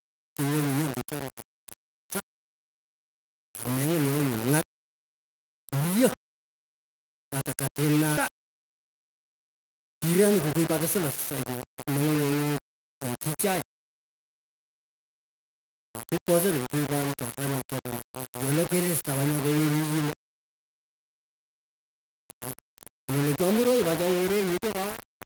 kuwo ye nyu chichona. Kapisaa amengwen nye yee nisu angat, puryo, ato katina Tirei nyo kuniy. kusou to say nyu, mominje chichai kupesan kutiy pat aluhwan aa kiyale suny atoponun choni pot, kule lokwamurayei the wetotye yetei pat aai wew